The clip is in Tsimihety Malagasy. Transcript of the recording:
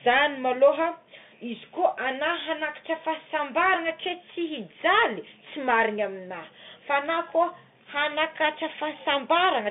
zany maloha anahy izy ko manakatra fahasambarana ke tsy mijaly tsy marigna amignahy fa anako fa anakatra fahasambarana